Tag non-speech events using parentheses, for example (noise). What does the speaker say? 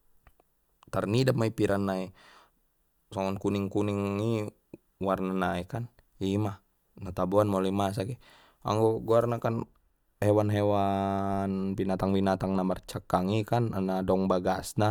tarnida ma i pira nai songon kuning kuningi warna nai kan ima na taboan molo imasak i ango guarnakan hewan hewan (hesitation) binatang binatang na mar cakkang i kan na dong bagasna